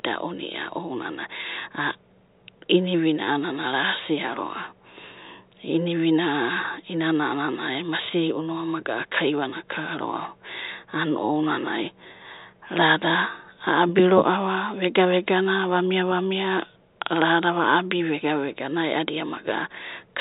a'a inivina a'anana arasiaroava. Inivinia i'inana ema siei'u no amo gana a'akivanai akaroava a'an ounanai, rada a'abia roava vega vega, va'mia va'mia radava abia vega vega aeadi ama gana a'akaivana